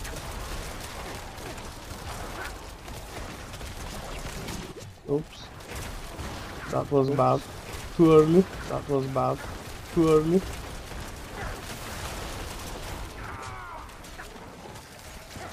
Oops. That was bad. Too early.